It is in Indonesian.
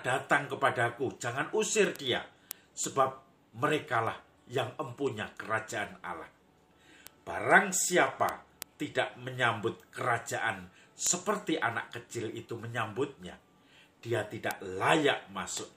datang kepadaku, jangan usir dia. Sebab merekalah yang empunya kerajaan Allah. Barang siapa tidak menyambut kerajaan seperti anak kecil itu menyambutnya, dia tidak layak masuk